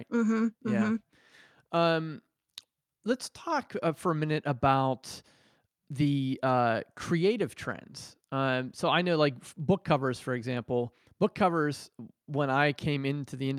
mm-hmm, yeah mm-hmm. um let's talk uh, for a minute about the uh, creative trends. Um, so I know, like book covers, for example, book covers. When I came into the